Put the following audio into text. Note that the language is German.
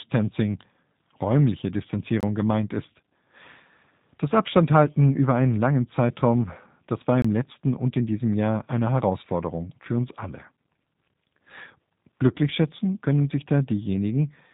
Distancing, räumliche Distanzierung gemeint ist. Das Abstandhalten über einen langen Zeitraum, das war im letzten und in diesem Jahr eine Herausforderung für uns alle. Glücklich schätzen können sich da diejenigen,